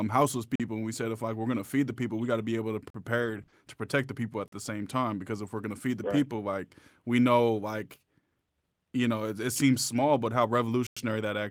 um, houseless people, and we said if like we're gonna feed the people, we got to be able to prepare to protect the people at the same time. Because if we're gonna feed the right. people, like we know like you know, it, it, seems small, but how revolutionary that act